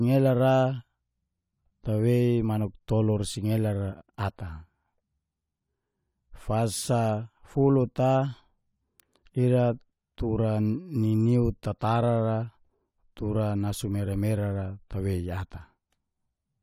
singelar a, tawei manuk tolu singelar a ata. Fasa fulut a, ira tura niniut tatara ra tura nasu mera-mera ra tawei ata.